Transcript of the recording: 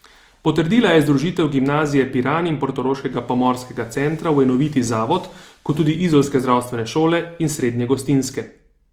Potrdila je združitev Gimnazije Piran in portoroškega pomorskega centra v enoviti zavod, kot tudi izolske zdravstvene šole in srednje gostinske.